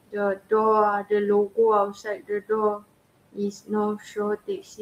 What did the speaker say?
the door the logo outside the door is north shore taxis